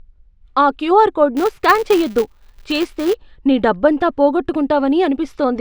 ఆ క్యూఆర్ కోడ్ను స్కాన్ చేయొద్దు. చేస్తే, నీ డబ్బంతా పోగొట్టుకుంటావని అనిపిస్తోంది.